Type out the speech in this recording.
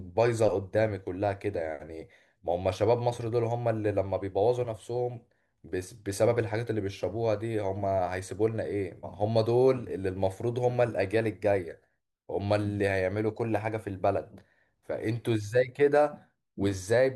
بايظه قدامي كلها كده يعني ما هم شباب مصر دول هم اللي لما بيبوظوا نفسهم بس بسبب الحاجات اللي بيشربوها دي هم هيسيبوا لنا ايه ما هم دول اللي المفروض هم الاجيال الجايه هم اللي هيعملوا كل حاجه في البلد فانتوا ازاي كده وازاي